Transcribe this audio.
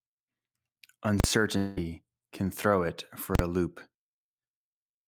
Uncertainty can throw it for a loop.